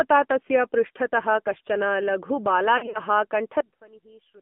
तस्य पृष्ठतः कश्चन लघुबालायाः कण्ठध्वनिः